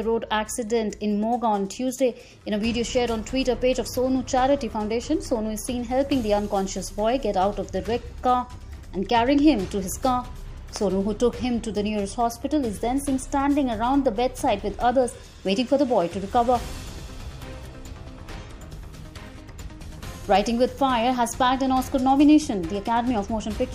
a road accident in Moga on Tuesday. In a video shared on Twitter page of Sonu Charity Foundation, Sonu is seen helping the unconscious boy get out of the wrecked car and carrying him to his car. Sonu, who took him to the nearest hospital, is then seen standing around the bedside with others, waiting for the boy to recover. Writing with Fire has bagged an Oscar nomination. The Academy of Motion Picture